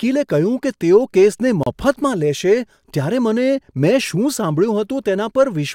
વકીલે કહ્યું કે તેઓ કેસને મફતમાં લેશે, ત્યારે મને મેં શું સાંભળ્યું હતું તેના પર મને